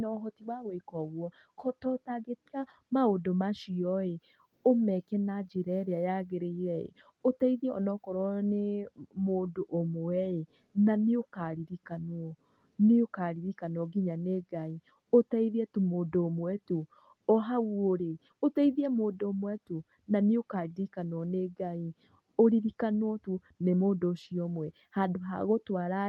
ũhoti wa gwĩka ũguo to ũtagĩtiga maũndũ macio ĩ ũmeke na njĩra ĩrĩa yagĩrĩire ĩ , ũteithie ona okorwo nĩ mũndũ ũmwe ĩ, na nĩ ũkaririkanwo, nĩ ũkaririkanwo nginya nĩ Ngai, ũteithie tu mũndũ ũmwe tu, o hau ũrĩ ũteithie mũndũ ũmwe tu na nĩ ũkaririkanwo nĩ Ngai, ũririkanwo tu nĩ mũndũ ũcio ũmwe. Handũ ha gũtwara